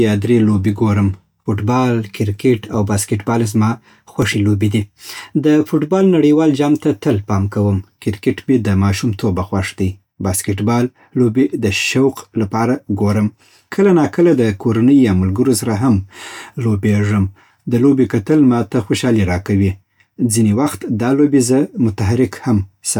یا درې لوبې ګورم. فټبال، کرکټ او باسکټبال زما خوښې لوبې دي. د فټبال نړیوال جام ته تل پام کوم. کرکټ مې د ماشومتوبه خوښ دی. باسکټبال لوبې د شوق لپاره ګورم. کله ناکله د کورنۍ یا ملګرو سره هم لوبېږم. د لوبو کتل ما ته خوشحالي راکوي. ځینې وخت دا لوبې زه متحرک هم